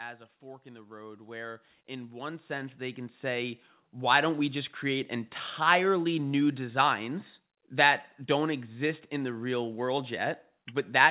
as a fork in the road, where in one sense they can say, why don't we just create entirely new designs that don't exist in the real world yet? But that